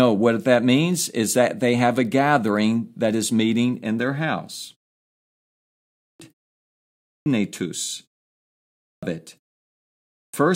No, what that means is that they have a gathering that is meeting in their house. Epaenetus, beloved, who first